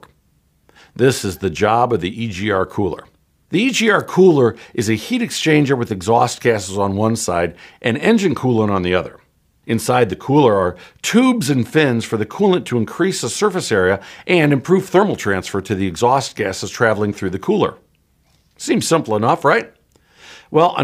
This is the job of the EGR cooler. The EGR cooler is a heat exchanger with exhaust gases on one side and engine coolant on the other. Inside the cooler are tubes and fins for the coolant to increase the surface area and improve thermal transfer to the exhaust gases traveling through the cooler. Seems simple enough, right? Well,